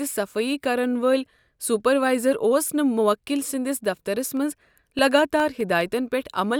صفٲیی کرن وٲلۍ سپروایزر اوس نہٕ موکل سندس دفترس منٛز لگاتار ہدایتن پیٹھ عمل